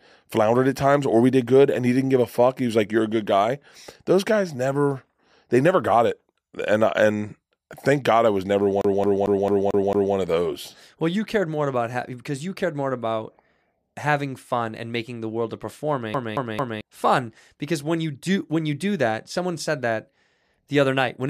floundered at times, or we did good, and he didn't give a fuck. He was like, "You're a good guy." Those guys never, they never got it, and and thank God I was never one of those. Well, you cared more about ha- because you cared more about having fun and making the world of performing fun. Because when you do when you do that, someone said that the other night. When